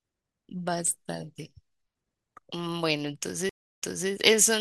Bastante. Mm, Bueno, entonces es, son-